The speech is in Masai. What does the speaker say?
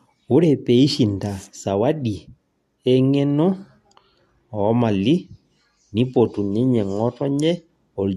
Ore peishinda sawadi e eng'eno oomali nipotu ninye ng'otonye